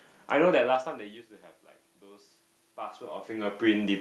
I know that last time they used to have like those password or fingerprint